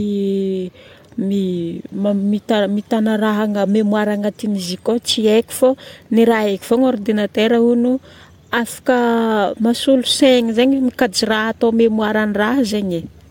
iiii, mii ma- mitagna rahana mémoire agnatin'izy io koa tsy haiko fô ny raha haiko fogna ordinatera hono afaka mahasolo saigna zegny mikajy raha atao mémoiren-draha zegny ai.